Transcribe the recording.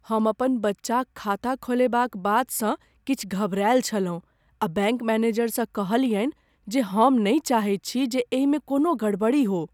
हम अपन बच्चाक खाता खोलयबाक बातसँ किछु घबरायल छलहुँ आ बैंक मैनेजरसँ कहलियनि जे हम नहि चाहैत छी जे एहिमे कोनो गड़बड़ी हो।